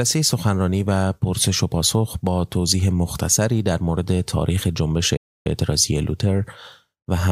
جلسه سخنرانی و پرسش و پاسخ با توضیح مختصری در مورد تاریخ جنبش اعتراضی لوتر و